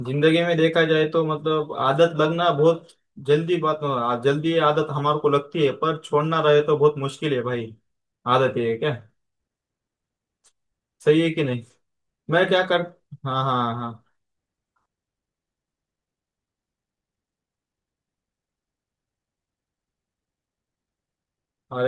जिंदगी में देखा जाए तो मतलब आदत लगना बहुत जल्दी बात आ- जल्दी आदत हमारे को लगती है पर छोड़ना रहे तो बहुत मुश्किल है भाई आदत ये है क्या सही है कि नहीं मैं क्या कर हाँ हाँ हाँ अरे